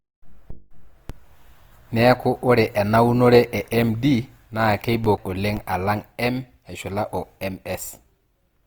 Neeku ore ena unore e MD naa keibok oleng alang M eshula o MS.